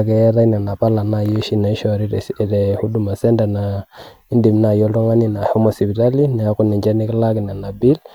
keetae Nena pala oshi naishoori te huduma centre naa idim naaji oltungani ashomo sipitali neeku ninche nikilaaki Nena bill